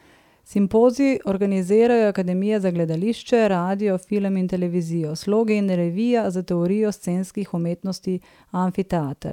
Simpozij organizirajo Akademija za gledališče, radio, film in televizijo, Slogi in revija za teorijo scenskih umetnosti Amfiteater.